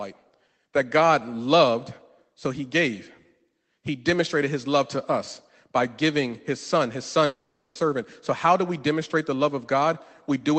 That God loved, so he gave. He demonstrated his love to us by giving his son. His son servant. So, how do we demonstrate the love of God? We do